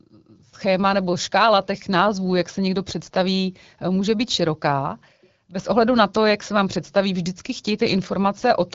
schéma nebo škála těch názvů, jak se někdo představí, může být široká. Bez ohledu na to, jak se vám představí, vždycky chtějte informace o